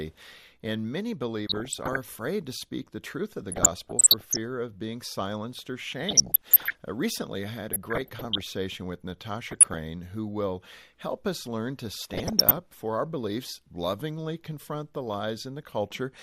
And many believers are afraid to speak the truth of the gospel for fear of being silenced or shamed. Uh, recently, I had a great conversation with Natasha Crain, who will help us learn to stand up for our beliefs, lovingly confront the lies in the culture,